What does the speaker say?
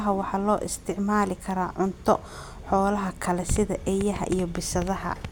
waxa loo isticmaali karaa cunto xoolaha kale sida eeyaha iyo bisadaha.